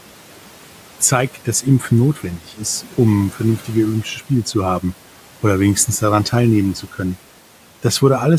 zeigt, dass Impfen notwendig ist, um vernünftige Olympische Spiele zu haben oder wenigstens daran teilnehmen zu können. Das wurde alles